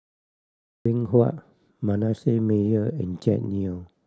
Beng Huat Manasseh Meyer and Jack Neo